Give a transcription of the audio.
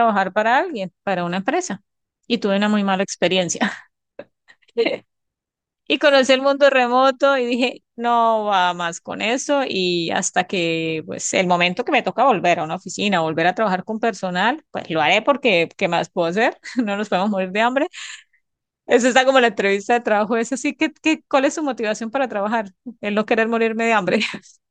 trabajar para alguien, para una empresa. Y tuve una muy mala experiencia. Y conocí el mundo remoto y dije, no va más con eso. Y hasta que, pues, el momento que me toca volver a una oficina, volver a trabajar con personal, pues lo haré porque, ¿qué más puedo hacer? No nos podemos morir de hambre. Eso está como la entrevista de trabajo. Es así que, que- ¿cuál es su motivación para trabajar? El no querer morirme de hambre.